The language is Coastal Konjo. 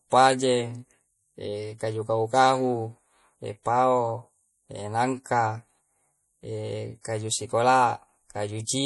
sappajeng, kaju kahu-kahu, pao, nangka, kaju sikolaa, kaju